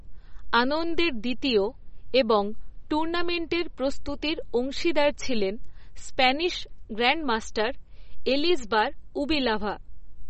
আনন্দের দ্বিতীয় এবং টুর্নামেন্টের প্রস্তুতির অংশীদার ছিলেন স্প্যানিশ গ্র্যান্ডমাস্টার এলিজবার উবিলাভা।